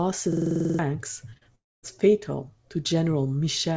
losses ranks, fatal to General Michel.